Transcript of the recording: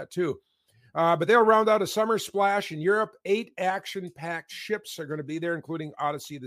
too. Uh, but they'll round out a summer splash in Europe. Eight action packed ships are going to be there, including Odyssey of the